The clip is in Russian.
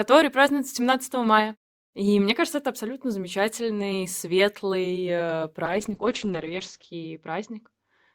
который празднуется 17 мая. И мне кажется, это абсолютно замечательный, светлый э, праздник, очень норвежский праздник,